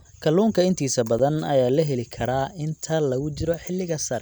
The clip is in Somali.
Kalluunka intiisa badan ayaa la heli karaa inta lagu jiro xilliga sare.